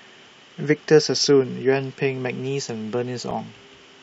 Victor Sassoon Yuen Peng Mcneice and Bernice Ong